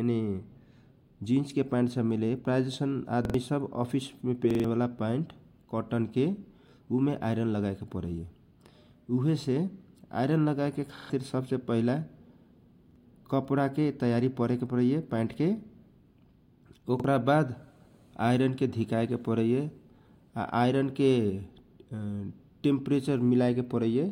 मिलेला प्राय जैसन अफीस मे पेने वाल कटन के पायन ट मे आइरण लगाए जावेला उहे से आइरण लगाए खातीर लुगा के तयार कयल जाला ओकरा बाद आइरन धिकाय जाला तव ओकरा के इस्टेन्ड या